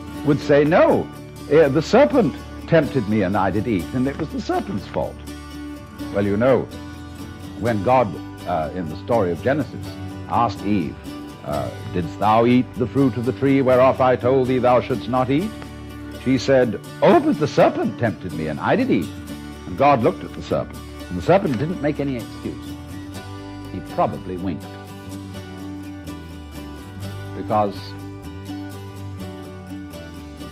would say, no, uh, the serpent tempted me and I did eat, and it was the serpent's fault. Well, you know, when God, uh, in the story of Genesis, asked Eve, uh, Didst thou eat the fruit of the tree whereof I told thee thou shouldst not eat? She said, Oh, but the serpent tempted me, and I did eat. And God looked at the serpent, and the serpent didn't make any excuse. He probably winked. Because